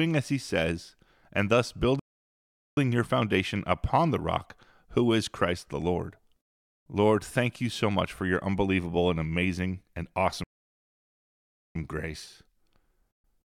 as He says, and thus building your foundation upon the rock, who is Christ the Lord. Lord, thank you so much for your unbelievable and amazing and awesome grace.